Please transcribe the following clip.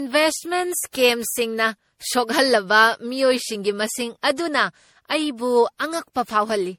Investment ꯁ꯭ꯀꯦꯝꯁꯤꯡꯅ ꯁꯣꯛꯍꯜꯂꯕ ꯃꯤꯑꯣꯏꯁꯤꯡꯒꯤ ꯃꯁꯤꯡ ꯑꯗꯨꯅ ꯑꯩꯕꯨ ꯑꯉꯛꯄ ꯐꯥꯎꯍꯜꯂꯤ꯫